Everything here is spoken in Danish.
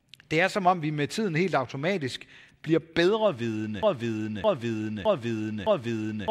Det er som om vi med tiden helt automatisk bliver bedre vidende